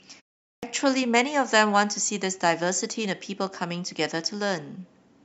actually many of them want to see this diversity in the people coming together to learn